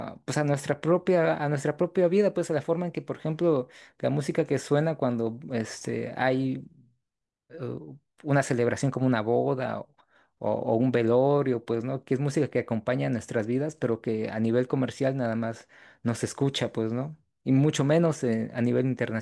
pues a nuestra propia, a nuestra propia vida, pues a la forma en que, por ejemplo, la música que suena cuando este, hay eh, una celebración como una boda o, o- o un velorio, pues, ¿no? Que es música que acompaña nuestras vidas, pero que a nivel comercial nada más nos escucha, pues, ¿no? Y mucho menos eh, a nivel internacional,